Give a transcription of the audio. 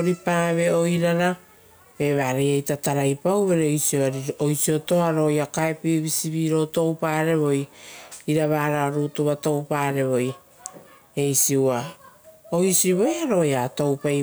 vorivoripavere oirara, evarai ita taraipauvere oisiotoa roia, kaepie visive ro touparevoi iravarao rutuva touparevoi eisi uva oisi voearo oea toupai